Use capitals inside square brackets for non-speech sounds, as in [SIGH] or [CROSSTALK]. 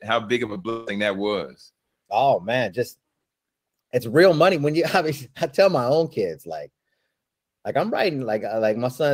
how big of a blessing that was. Oh man, just it's real money when you. [LAUGHS] I mean, I tell my own kids like, like I'm writing like uh, like my son's